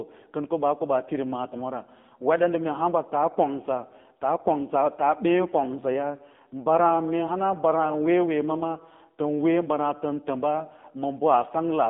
kən ko ɓa tiri maatəma ira ra weɗa mee hamɓa faa kongsa taa kongsa taa ɓeẽ kongsa mbəraa tən wee mbəraã tən təmba ma ba sanj laa